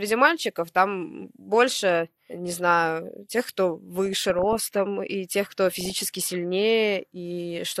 среди мальчиков, там больше не знаю, тех, кто выше ростом, и тех, кто физически сильнее, и что-то